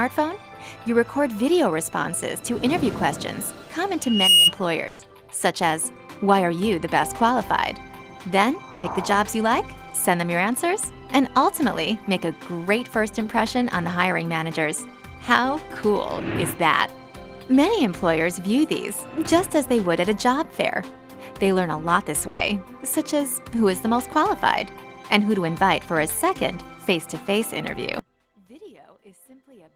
smartphone, you record video responses to interview questions common to many employers, such as why are you the best qualified? Then pick the jobs you like, send them your answers, and ultimately make a great first impression on the hiring managers. How cool is that? Many employers view these just as they would at a job fair. They learn a lot this way, such as who is the most qualified and who to invite for a second face to face interview.